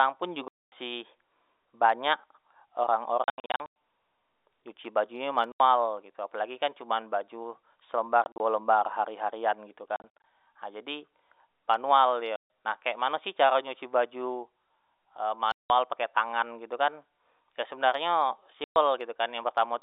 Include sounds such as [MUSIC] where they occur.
pun jugo masih banyak orang-orang yang nyuci bajunyo nyo manual gitu, apolagi nyuci baju selembar duo lembar, hari-harian gitu kan, ha jadi manual dio, nah kek mano sih caro nyuci baju [HESITATION] manual pake tangan gitu kan, sebenarnyo, simpel gitu kan, yang pertamo,